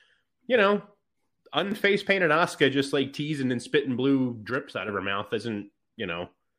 you know, unface painted Asuka just like teasing and spitting blue drips out of her mouth isn't, you know,